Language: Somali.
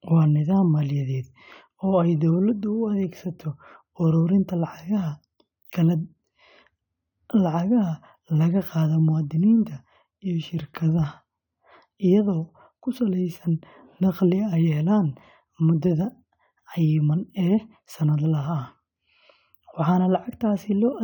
waa nidaam maaliyadeed oo ay dowladda u adeegsato ururinta lacagaha laga qaado muwaadiniinta iyo shirkadaha iyadoo ku saleysan dakhliga ay helaan muddada cayiman ee sanadlaha ah, waxaana lacagtaasi loo